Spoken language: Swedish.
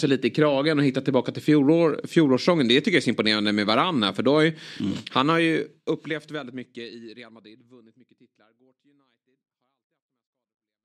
sig lite i kragen och hitta tillbaka till fjolår, fjolårssången. Det tycker jag är så imponerande med varandra. För då har ju, mm. Han har ju upplevt väldigt mycket i Real Madrid. Vunnit mycket titlar. Går till United. Har alltid haft de här skadeproblemen.